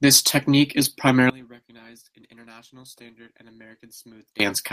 This technique is primarily dance